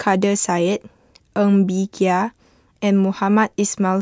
Kadir Syed Ng Bee Kia and Mohamed Ismail